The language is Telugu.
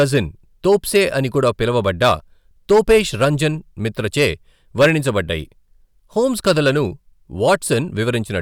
కజిన్, తోప్సే అని కూడా పిలువబడ్డ, తోపేష్ రంజన్ మిత్రచే వర్ణించబడ్డాయి, హోమ్స్ కధలను వాట్సన్ వివరించినట్టు.